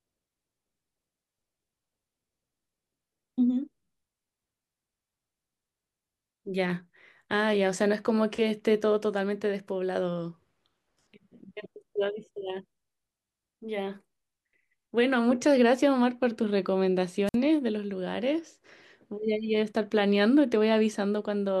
ujú. Ya. Ah, ya, o sea, no es como que esté todo totalmente despoblado. Lo dice, Ya. Ya. Bueno, muchas gracias, Omar, por tus recomendaciones de los lugares. Voy a ir a estar planeando y te voy avisando cuando,